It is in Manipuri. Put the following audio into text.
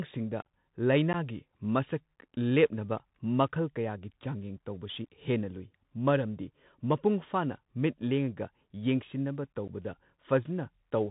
ꯑꯉꯥꯡꯁꯤꯡꯗ, ꯂꯥꯢꯅꯥꯒꯤ ꯃꯁꯛ ꯂꯦꯞꯅꯕ ꯃꯈꯜ ꯀꯌꯥꯒꯤ ꯆꯥꯡꯌꯦꯡ ꯇꯧꯕꯁꯤ ꯍꯦꯟꯅ ꯂꯨꯢ ꯃꯔꯝꯗꯤ ꯃꯄꯨꯡꯐꯥꯅ ꯃꯤꯠ ꯂꯦꯡꯉꯒ ꯌꯦꯡꯁꯤꯟꯅꯕ ꯇꯧꯕꯗ ꯐꯖꯅ